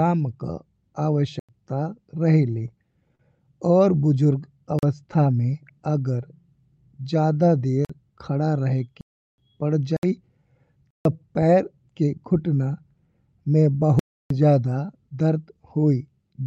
का आवश्यकता रहेला और बुजुर्ग अवस्था में अगर ज्यादा देर खड़ा रहे पड़ जाई पैर के घुटना में बहुत ज्यादा दर्द होई